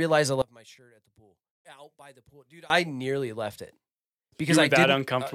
realize I left my shirt at the pool, out by the pool, dude. I nearly left it because I that uncomfortable